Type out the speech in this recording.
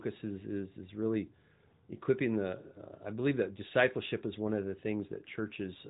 focuses is is really equipping the. Uh, I believe that discipleship is one of the things that churches